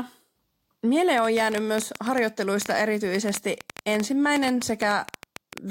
Mieleen on jäänyt myös harjoitteluista erityisesti ensimmäinen sekä